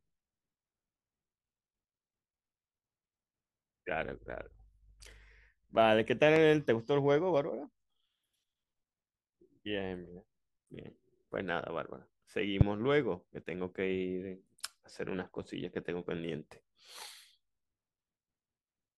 claro, claro. Vale, ¿qué tal? el- ¿Te gustó el juego, Bárbara? Bien, bien, bien. Pues nada, Bárbara. Seguimos luego, que tengo que ir a hacer unas cosillas que tengo pendientes.